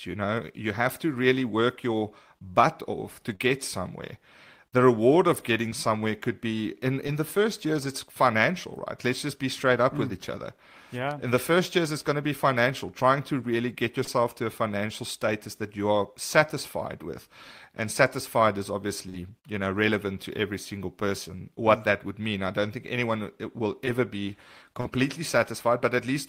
You know, you have to really work your butt off to get somewhere the reward of getting somewhere could be in, in the first years it's financial right let's just be straight up mm. with each other yeah in the first years it's going to be financial trying to really get yourself to a financial status that you are satisfied with and satisfied is obviously you know relevant to every single person what mm. that would mean i don't think anyone uh, will ever be completely satisfied but at least